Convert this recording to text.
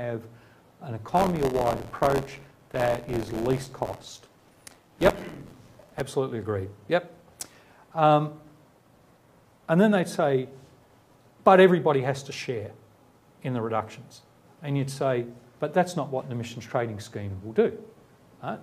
have an economy wide approach that is least cost. Yep, absolutely agree. Yep, um, and then they'd say, but everybody has to share in the reductions. And you'd say, but that's not what an emissions trading scheme will do. Uh,